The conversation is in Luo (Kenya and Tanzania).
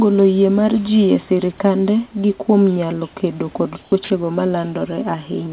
yie mar jii e sirikande gi kuom nyalo kedo kod tuochego ma landore ahinya